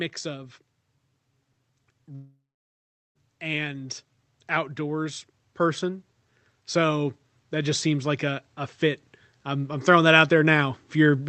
mix of and outdoors person. So that just seems like a, a fit. I'm, I'm throwing that out there now. If you're